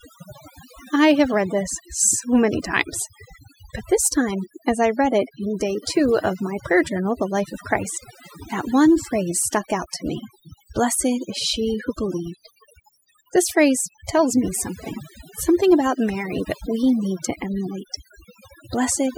I have read this so many times, but this time, as I read it in day two of my prayer journal, The Life of Christ, that one phrase stuck out to me Blessed is she who believed. This phrase tells me something, something about Mary that we need to emulate. Blessed